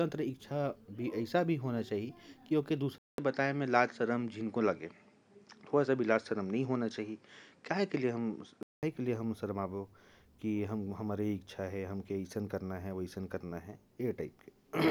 और बता सकता